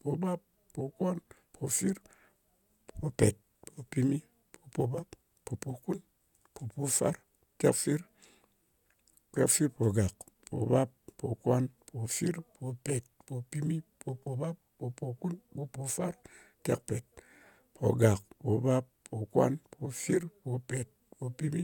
pobap, pokwan, pofir, popèt, popimi, poɓòbap, popòkun, popofar, tekfir. Tekfirpogàk, pobap, pokwan, popofir, popèt, popimi, poɓòbap, popòkun, popòfar, tekpèt. Pogàk, pobap, pokwan, pofir, popèt, popimi,